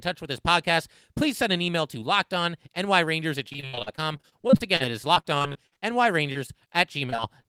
touch with this podcast, please send an email to lockedonnyrangers at gmail.com. Once again, that is lockedonnyrangers at gmail.com.